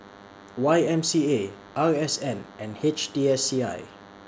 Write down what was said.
Y M C A R S N and H T S C I